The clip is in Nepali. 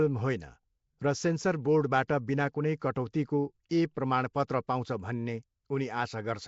फिल्म होइन र सेन्सर बोर्डबाट बिना कुनै कटौतीको ए प्रमाणपत्र पाउँछ भन्ने उनी आशा गर्छन्।